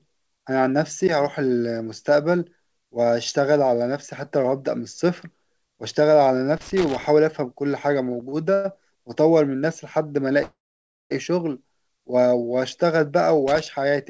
انا عن نفسي هروح المستقبل واشتغل على نفسي حتى لو هبدأ من الصفر واشتغل على نفسي واحاول افهم كل حاجة موجودة واطور من نفسي لحد ما الاقي شغل و- واشتغل بقى واعيش حياتي